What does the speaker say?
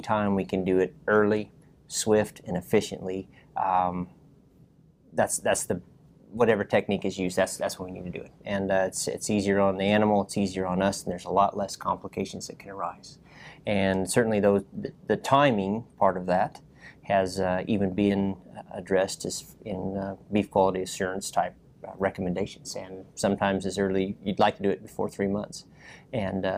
anytime we can do it early, swift, and efficiently, um, that's that's the whatever technique is used, that's that's when we need to do it. And uh, it's it's easier on the animal, it's easier on us, and there's a lot less complications that can arise. And certainly, those the, the timing part of that has uh, even been addressed as in uh, beef quality assurance type uh, recommendations. And sometimes as early, you'd like to do it before three months. And uh,